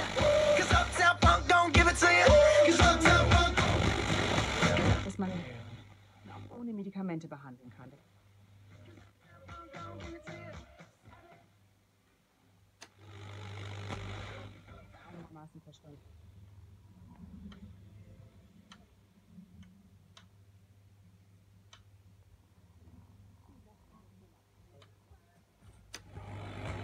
Dass man ohne Medikamente behandeln kann. Einigermaßen Verstanden.